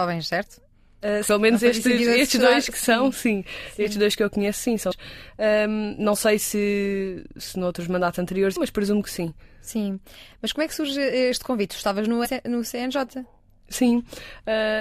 jovens, certo? Uh, pelo menos estes, estes dois que são, sim. sim. Estes dois que eu conheço, sim, são, Um, não sei se, se noutros mandatos anteriores mas presumo que sim. Sim. Mas como é que surge este convite? Estavas no, S no CNJ? Sim. Uh,